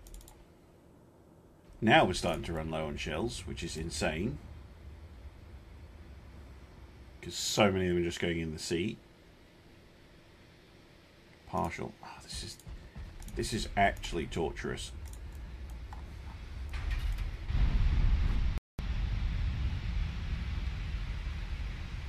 Now we're starting to run low on shells, which is insane. Because so many of them are just going in the sea. Partial. Oh, this is this is actually torturous.